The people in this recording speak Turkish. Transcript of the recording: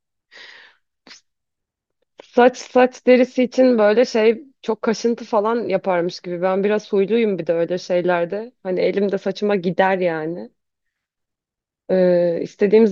Saç saç derisi için böyle şey çok kaşıntı falan yaparmış gibi. Ben biraz huyluyum bir de öyle şeylerde. Hani elimde saçıma gider yani. Ee, istediğim